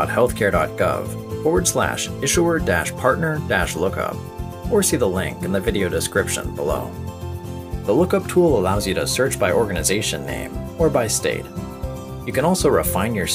data.healthcare.gov forward slash issuer dash partner dash lookup or see the link in the video description below. The lookup tool allows you to search by organization name or by state. You can also refine your